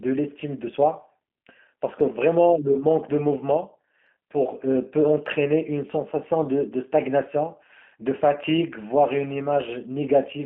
de l'estime de soi. Parce que vraiment, le manque de mouvement pour, euh, peut entraîner une sensation de, de stagnation, de fatigue, voire une image négative